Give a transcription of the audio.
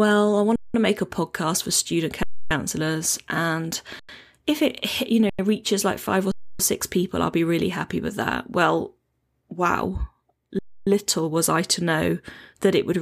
well, I want to make a podcast for student counsellors. And if it, you know, reaches like five or six people, I'll be really happy with that. Well, wow little was I to know that it would